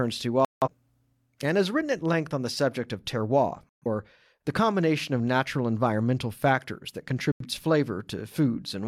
to often and has written at length on the subject of terroir, or the combination of natural environmental factors that contributes flavor to foods and